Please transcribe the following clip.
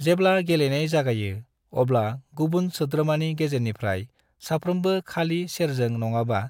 जेब्ला गेलेनाय जागायो, अब्ला गुबुन सोद्रोमानि गेजेरनिफ्राय साफ्रोमबो खालि सेरजों नङाबा